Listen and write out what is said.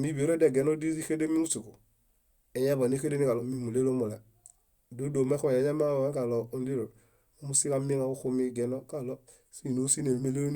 amiḃero degienodi źix&denimi múśuku, añadifiakalo minmuɭélomule dódo mexuneimi kalo ondilo musimo kamieŋa kuxunmi igieno kalo sínosineemeɭzlo